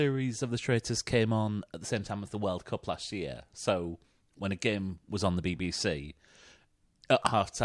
series of the traitors came on at the same time as the World Cup last year. So, when a game was on the BBC, at half